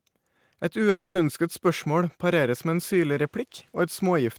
Et uønsket spørsmål pareres med en syrlig replikk og et smågiftig